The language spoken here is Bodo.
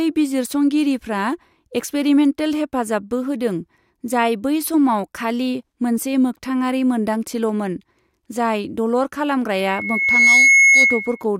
बिजिरसंगिरिफ्रा एक्सपेरिमेन्टेल हेफाजाबबो होदों, जाय बै समाव खालि मोनसे मोख्थाङारि मोनदांथिल'मोन, जाय दलर खालामग्राया मोख्थाङाव गथ'फोरखौ